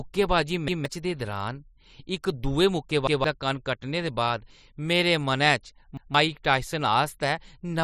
मुक्केबाजी मैच दे दुरान इक दुए मुक्केबाज दा कन्न कट्टने दे बाद मेरे मनै च माइक टायसन आस्तै